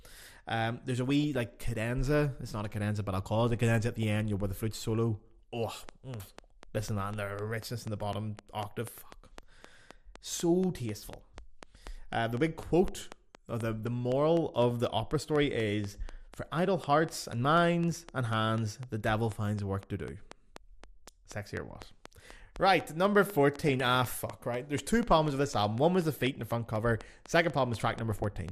Um, there's a wee like cadenza. It's not a cadenza, but I'll call it a cadenza at the end. You're with the flute solo. Oh, mm. listen to that and the richness in the bottom octave. Fuck. So tasteful. Uh, the big quote the, the moral of the opera story is for idle hearts and minds and hands, the devil finds work to do. Sexy or what? Right, number 14. Ah, fuck, right? There's two problems with this album. One was the feet in the front cover. Second problem is track number 14.